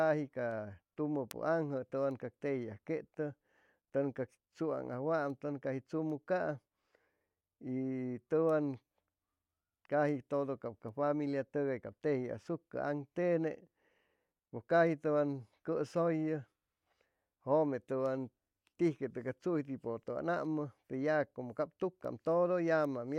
cai ca tumʉpʉaŋjʉ tʉwan cac teji ajquetʉ tʉn cac tzuaŋ ajwaam caji tzumucaam y tʉwan caji todo cap ca familiatʉgay cap tejiasucʉ ca aŋtene pʉj caji tʉwan cʉsʉyʉ jʉme tʉn tijquetʉ ca tzujitipʉ tʉwan ammo ya como cap tucam todo yamaam